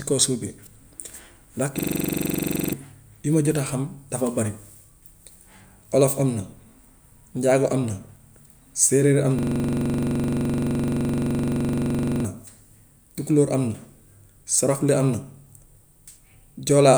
kaw suuf bi, làkk yi ma jot a xam dafa bari. Olof am na, njaago am na, séeréer am na, tukulóor am na, saraxule am na, joolaa